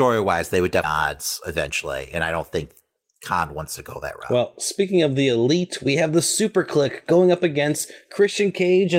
story wise, they would definitely odds eventually. And I don't think Khan wants to go that route. Well, speaking of the elite, we have the SuperKliq going up against Christian Cage and